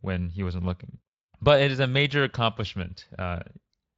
when he wasn't looking. But it is a major accomplishment. Uh,